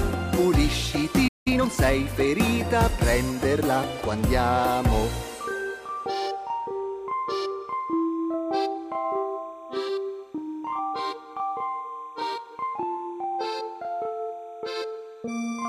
Pulisciti, non sei ferita, prender l'acqua andiamo